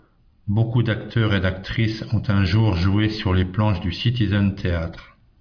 Beaucoup d'acteurs et d'actrices ont un jour joué sur les planches du Citizens Theatre.